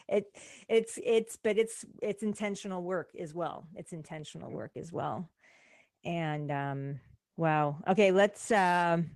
it it's it's but it's it's intentional work as well. It's intentional work as well, and um, wow. Okay, let's um,